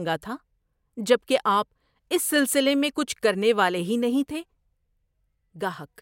مانگا تھا جب کہ آپ اس سلسلے میں کچھ کرنے والے ہی نہیں تھے؟ (گاہک)